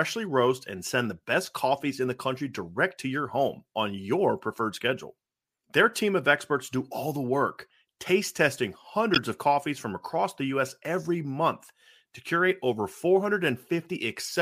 roast and send the best coffees in the country direct to your home on your preferred schedule. Their team of experts do all the work, taste testing hundreds of coffees from across the US every month to curate over 450 exceptional